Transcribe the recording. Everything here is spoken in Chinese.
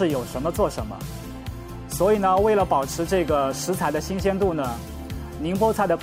是有什么做什么，所以呢，为了保持这个食材的新鲜度呢。宁波菜的